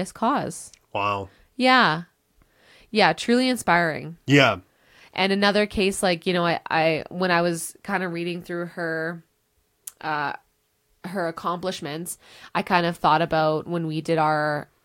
this cause. Wow. Yeah. Yeah, truly inspiring. Yeah. And another case, like, you know, I, I when I was kind of reading through her uh, her accomplishments, I kind of thought about when we did our